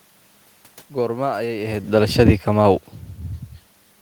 goorma ayay ahayd dhalashadii kamau